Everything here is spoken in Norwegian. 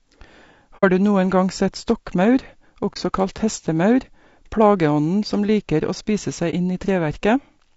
Har du noen gang sett stokkmaur , også kalt hestemaur , plageånden som liker å spise seg inn i treverket?